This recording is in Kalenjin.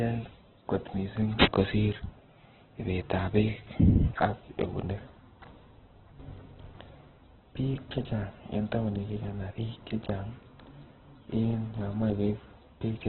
kaigai kot mising' kosir ibetab Beek ak eunek bik chechang' en taonisiek olon moche koib Beek